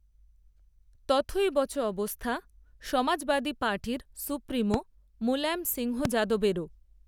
তথৈবচ অবস্থা, সমাজবাদী পার্টির সুপ্রিমো, মুলায়ম সিংহ যাদবেরও